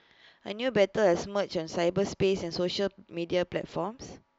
A new battle has emerged on cyberspace and social media platforms